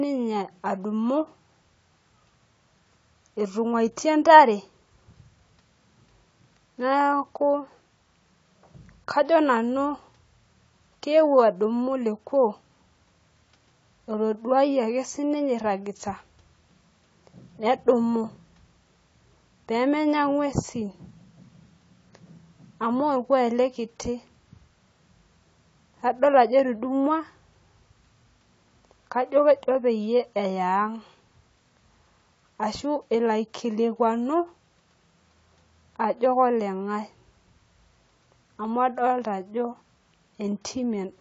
ninye adumu etung'uatie intare niaku kajo nanu keewuo adumu ele kuo otoduayie ake sininye irragita nedumu pemenya ing'uesin amu orkuo ele kiti adol ajo etudumua kajo kejo peyie eya ang ashu elo aikilikuanu ajo koleng'ae amu adolta ajo entim enda